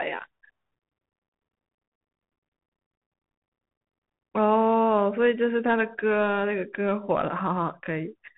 呀？哦，所以就是他的歌，那个歌火了，好好，可以。